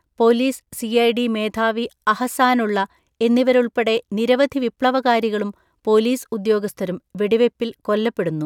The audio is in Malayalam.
പോലീസ് സിഐഡി മേധാവി അഹസാനുള്ള എന്നിവരുൾപ്പെടെ നിരവധി വിപ്ലവകാരികളും പോലീസ് ഉദ്യോഗസ്ഥരും വെടിവയ്പ്പിൽ കൊല്ലപ്പെടുന്നു.